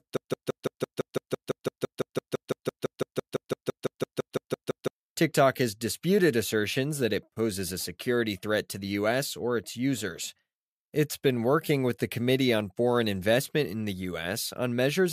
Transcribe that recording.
TikTok has disputed assertions that it poses a security threat to the U.S. or its users. It's been working with the Committee on Foreign Investment in the U.S. on measures